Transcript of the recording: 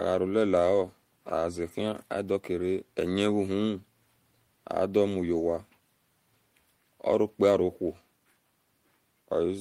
arulelio azehiea dukada eyan urun adomuyowa oro okpi kpa ori uhon oze